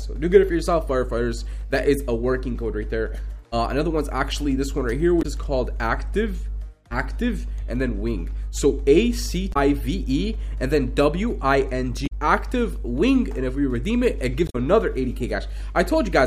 So do good for yourself, firefighters. That is a working code right there. Uh, another one's actually this one right here, which is called active, active, and then wing. So A C I V E and then W I N G, active wing, and if we redeem it, it gives another 80k cash. I told you guys,